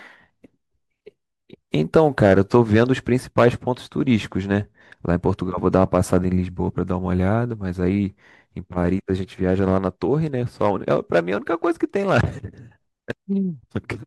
Então, cara, eu tô vendo os principais pontos turísticos, né? Lá em Portugal eu vou dar uma passada em Lisboa pra dar uma olhada, mas aí em Paris a gente viaja lá na torre, né? Só a uni- é, pra mim é a única coisa que tem lá. Hum. A única